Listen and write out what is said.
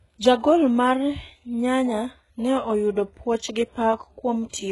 Jagol mar nyanya ne oyudo puoch gi pak kuom tiyo